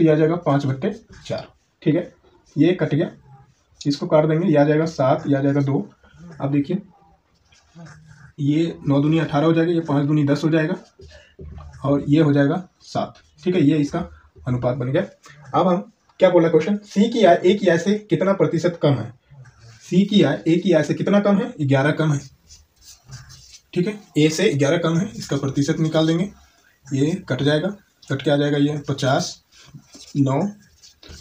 तो यह आ जाएगा पाँच बट्टे चार ठीक है ये कट गया इसको काट देंगे यह आ जाएगा सात यह आ जाएगा दो आप देखिए ये नौ दूनी अठारह हो जाएगा ये पाँच दूनी दस हो जाएगा और ये हो जाएगा सात ठीक है ये इसका अनुपात बन गया अब हम क्या बोला क्वेश्चन सी की आय ए की आय से कितना प्रतिशत कम है सी की आय ए की आय से कितना कम है ग्यारह कम है ठीक है ए से ग्यारह कम है इसका प्रतिशत निकाल देंगे ये कट जाएगा कट के आ जाएगा ये पचास नौ